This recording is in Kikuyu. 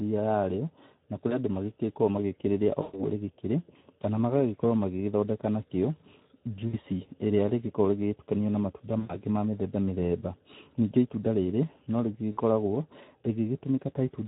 yarĩo, na kũrĩ andũ magĩkoragwo magĩkĩrĩria rĩkĩrĩ, kana magagĩkorwo magĩgĩthondeka nakĩo njuici ĩria rĩgĩkoragwo rĩgĩtukanio na matunda ma mĩthemba mĩthemba. Ningĩ ĩtunda rĩrĩ no rĩkoragwo rĩgĩgĩtũmĩka ta ĩtunda